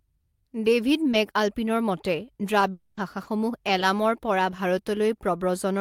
David মেকআলপিনৰ মতে, দ্ৰাৱিড় ভাষাসমূহ এলামৰ পৰা ভাৰতলৈ প্ৰব্ৰজনৰ